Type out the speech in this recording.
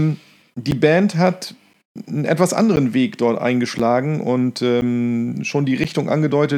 die Band hat einen etwas anderen Weg dort eingeschlagen und ähm, schon die Richtung angedeutet,